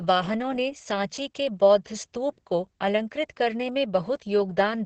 सातवाहनों ने सांची के बौद्ध स्तूप को अलंकृत करने में बहुत योगदान